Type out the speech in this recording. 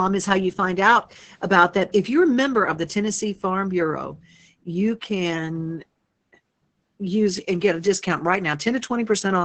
is how you find out about that. If you're a member of the Tennessee Farm Bureau, you can use and get a discount right now 10 to 20%